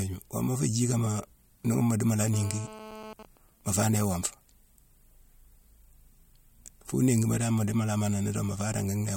ignojuma. Woma fuu jickama, ni ghune mu di mu la niingi, mu fa néé wonfu. Fu inhingima dan mu di mu la mannani, mu fa ringi nhéé